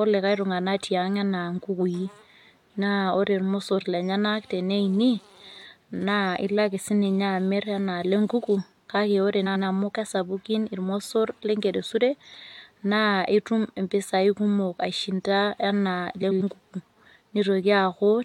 kulikai tung'anak tiang' enaa nkukui. Naa ore ilmossor lenyenak teneini naa ilake sininye amirr anaa lenkuku kake ore naamu kesapukin ilmossor lenkeresure naa itum impisai kumok aishinda anaa lenkuku. Nitoki aaku